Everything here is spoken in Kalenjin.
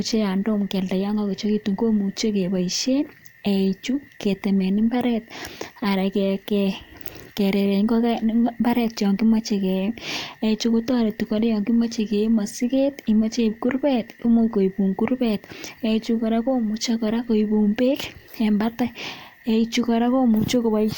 muchii kolamusikeet eii chuu kora komuchii kolany